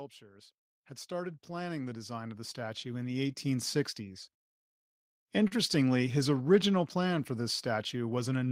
sculptures, had started planning the design of the statue in the 1860s. Interestingly, his original plan for this statue was an